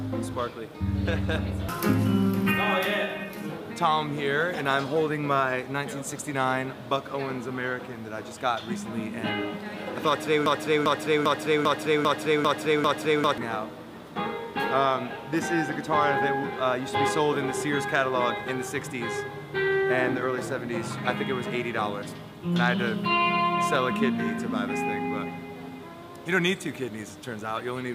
and sparkly. oh yeah. Tom here, and I'm holding my 1969 Buck Owens American that I just got recently, and I thought today would out. Um, this is a guitar that uh, used to be sold in the Sears catalog in the 60s and the early 70s. I think it was $80. And I had to sell a kidney to buy this thing, but you don't need two kidneys, it turns out. You only